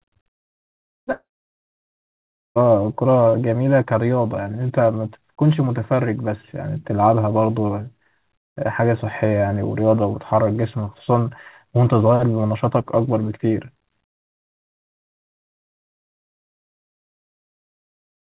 الكرة الكرة جميلة كرياضة يعني انت ما تكونش متفرج بس يعني تلعبها برضو حاجة صحية يعني ورياضة وبتحرك جسمك خصوصا وانت صغير بيبقى نشاطك أكبر بكتير